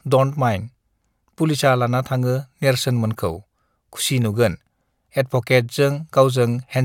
डन्ड mind पुलिसआ लाना थाङो नेर्सोन मोनखौ खुसि नुगोन एडभकेत जों गावजों हेन्ड